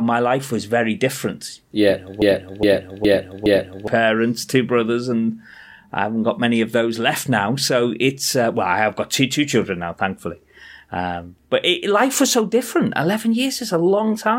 my life was very different. Yeah. You know, one, parents, two brothers, and I haven't got many of those left now. So it's, uh, well, I have got two, two children now, thankfully. Um, but it, life was so different. 11 years is a long time.